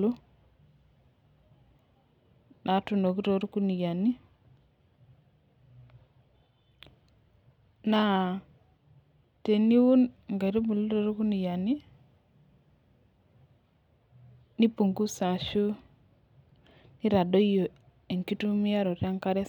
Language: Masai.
natunoki too irkuniani naa teniun nkaitubulu too irkuniani nipunhuza ashu naitadoyio enkitumiaroto enkare